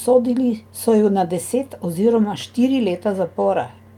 Obsodili so ju na deset oziroma štiri leta zapora.